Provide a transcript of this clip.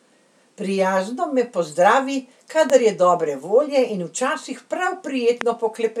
Prijazno me pozdravi, kadar je dobre volje in včasih prav prijetno